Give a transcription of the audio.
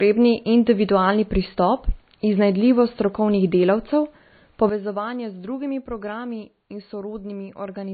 potrebni individualni pristop, iznajdljivost strokovnih delavcev, povezovanje z drugimi programi in sorodnimi